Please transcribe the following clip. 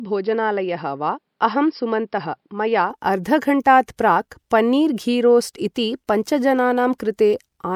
भोजनालयः वा अहं सुमन्तः मया अर्धघण्टात् प्राक् पन्नीर् घीरोस्ट् इति पञ्चजनानां कृते